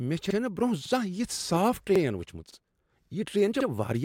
مےٚ چھنہٕ برونہہ زانٛہہ یِژھ صاف ٹرین وٗچھمٕژ ! یہ ٹرین چھےٚ واریاہ